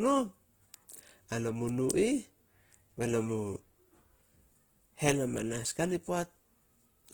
punuh, beno mu nu ih beno mu hen hamanas. Kani poat,